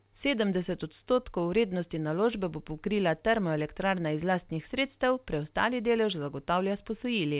Sedemdeset odstotkov vrednosti naložbe bo pokrila termoelektrarna iz lastnih sredstev, preostali delež zagotavlja s posojili.